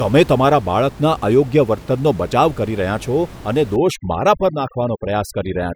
તમે તમારા બાળકના અયોગ્ય વર્તનનો બચાવ કરી રહ્યાં છો અને દોષ મારા પર નાખવાનો પ્રયાસ કરી રહ્યાં